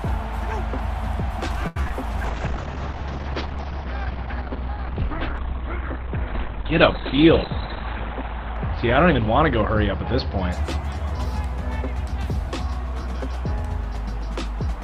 Get upfield. See, I don't even want to go hurry up at this point.